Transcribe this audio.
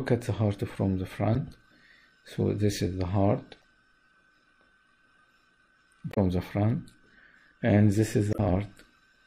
at the heart from the front so this is the heart from the front and this is the heart